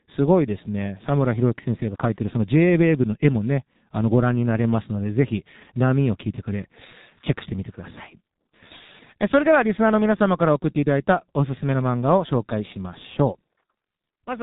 すごいですね佐村弘之先生が描いてるその j w ベーブの絵もねあのご覧になれますのでぜひ波を聞いてくれチェックしてみてくださいそれではリスナーの皆様から送っていただいたおすすめの漫画を紹介しましょうまず